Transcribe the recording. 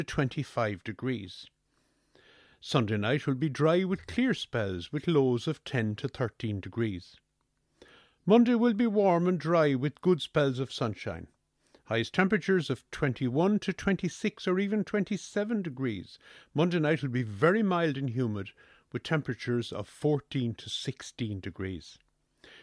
25 degrees. Sunday night will be dry with clear spells with lows of 10 to 13 degrees. Monday will be warm and dry with good spells of sunshine. Highest temperatures of 21 to 26 or even 27 degrees. Monday night will be very mild and humid with temperatures of 14 to 16 degrees.